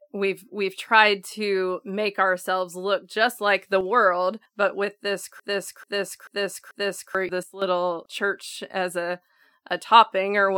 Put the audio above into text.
we've we've tried to make ourselves look just like the world but with this or this little church as a a topping or